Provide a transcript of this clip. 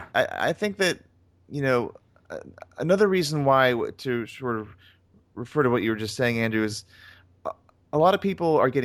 I, I think that you know, another reason why to sort of refer to what you were just saying, Andrew, is uh, a lot of people are getting